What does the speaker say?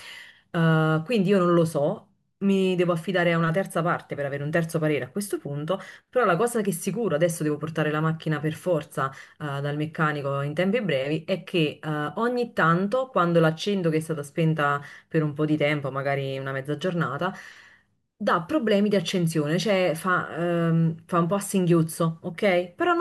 Eh, quindi io non lo so. Mi devo affidare a una terza parte per avere un terzo parere a questo punto, però la cosa che è sicuro, adesso devo portare la macchina per forza eh, dal meccanico in tempi brevi è che eh, ogni tanto quando l'accendo che è stata spenta per un po' di tempo, magari una mezza giornata, dà problemi di accensione, cioè fa, ehm, fa un po' a singhiozzo, ok? Però